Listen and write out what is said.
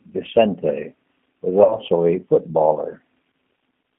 Vicente, was also a footballer.